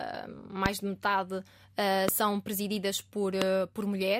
mais de metade ah, são presididas por, por mulheres.